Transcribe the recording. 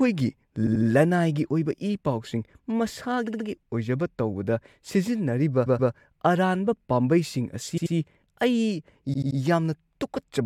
ꯃꯈꯣꯏꯒꯤ ꯂꯅꯥꯏꯒꯤ ꯑꯣꯏꯕ ꯏ-ꯄꯥꯎꯁꯤꯡ ꯃꯁꯥꯒꯤ ꯑꯣꯏꯖꯕ ꯇꯧꯕꯗ ꯁꯤꯖꯤꯟꯅꯔꯤꯕ ꯑꯔꯥꯟꯕ ꯄꯥꯝꯕꯩꯁꯤꯡ ꯑꯁꯤ ꯑꯩ ꯌꯥꯝꯅ ꯇꯨꯀꯠꯆꯕ